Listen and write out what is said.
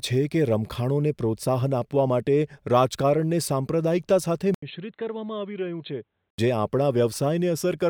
છે કે રમખાણોને પ્રોત્સાહન આપવા માટે રાજકારણને સાંપ્રદાયિકતા સાથે મિશ્રિત કરવામાં આવી રહ્યું છે જે આપણા વ્યવસાયને અસર